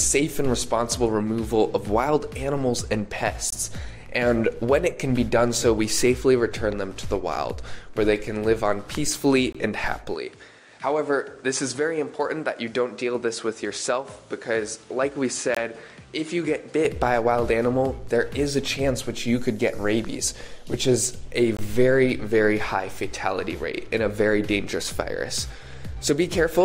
safe and responsible removal of wild animals and pests. And when it can be done so, we safely return them to the wild, where they can live on peacefully and happily. However, this is very important that you don't deal this with yourself because, like we said, if you get bit by a wild animal, there is a chance which you could get rabies, which is a very, very high fatality rate in a very dangerous virus. So be careful,